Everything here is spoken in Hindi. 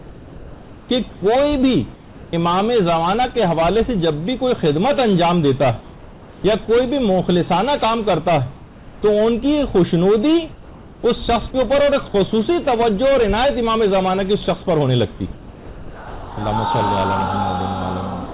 कि कोई भी इमाम ज़माना के हवाले से जब भी कोई खिदमत अंजाम देता है या कोई भी मुखलसाना काम करता है तो उनकी खुशनुदी उस शख्स के ऊपर और एक खसूसी तवज्जो और इनायत इमाम ज़माना की उस शख्स पर होने लगती है